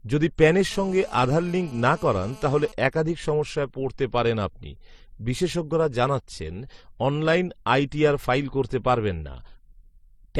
যদি প্যানের সঙ্গে আধার লিঙ্ক না করান তাহলে একাধিক সমস্যায় পড়তে পারেন আপনি৷বিশেষজ্ঞরা জানাচ্ছেন, অনলাইন আইটিআর ফাইল করতে পারবেন না আপনি৷ট্যাক্স